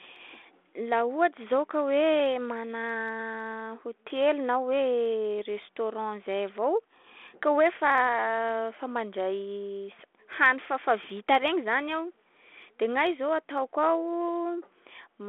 Laha ohatsy zao ka hoe mana hôtely na hoe restaurant zay avao, ka hoe fa- fa mandray s- hany fa- fa vita regny zany ao, de gnahy zao atako ao: